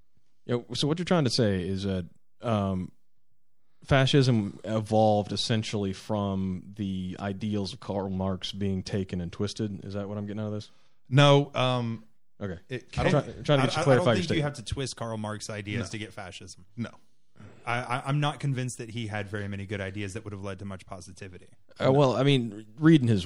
Yeah, so what you're trying to say is that um, fascism evolved essentially from the ideals of Karl Marx being taken and twisted. Is that what I'm getting out of this? No. Um, okay. It came, I'm trying, trying to get I, you I, clarify. I don't think you have to twist Karl Marx ideas no. to get fascism. No. I, am not convinced that he had very many good ideas that would have led to much positivity. Uh, well, I mean, reading his